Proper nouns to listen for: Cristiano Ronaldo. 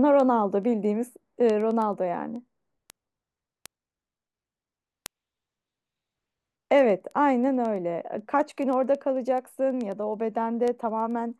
Ronaldo bildiğimiz e, Ronaldo yani. Evet aynen öyle. E, Kaç gün orada kalacaksın ya da o bedende tamamen